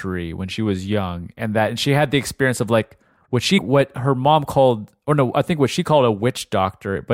tree when she was young and that and she had the experience of like what she what her mom called or no, I think what she called a witch doctor, but